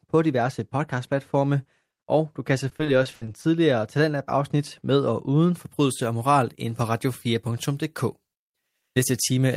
på diverse podcastplatforme, og du kan selvfølgelig også finde tidligere Talentlab-afsnit med og uden forbrydelse og moral ind på radio4.dk. Næste time af